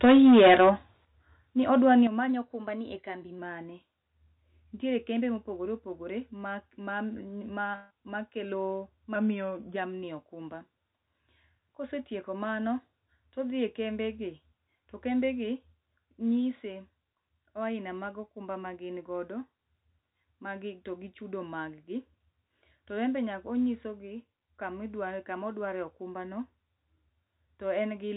to oyiero ni odwani omany okumba ni e kambi mane. Nitiere kembe mopogore opogore mak ma ma makelo mamiyo jamni okumba. Kosetieko mano, todhi e kembe gi, to kembe gi nyise aina mag okumba ma gin godo, magi to gi chudo mag gi. To embe nyak onyisogi, kamidware kamodware e okumba no. To en gi